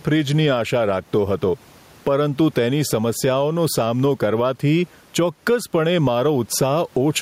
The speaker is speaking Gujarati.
ફ્રિજની આશા રાખતો હતો, પરંતુ તેની સમસ્યાઓનો સામનો કરવાથી ચોક્કસપણે મારો ઉત્સાહ ઓછો